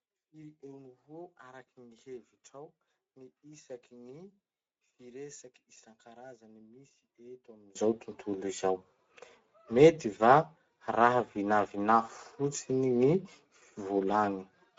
Firy eo noho eo araky gny hevitrao ny isakin'ny firesaky isan-karazany misy eto amin'izao tontolo izao? Mety va raha vinavina fotsiny gny fivolagny.